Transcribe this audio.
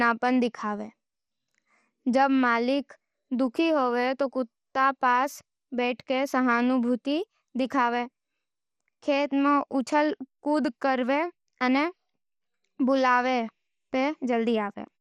अपनपन देखावे। जब मालिक दुखी होवे, तो कुत्ता पास बैठके सहानुभूति देखावे। खेल मं उछल-कूद करवे अने बुलावे पे जल्दी आवे।